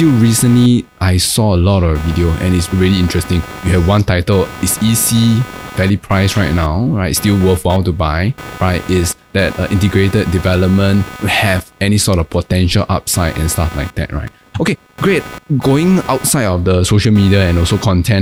till recently, I saw a lot of video and it's really interesting. You have one title, it's easy, fairly priced right now, right? Still worthwhile to buy, right? Is that uh, integrated development have any sort of potential upside and stuff like that, right? Okay, great going outside of the social media and also content,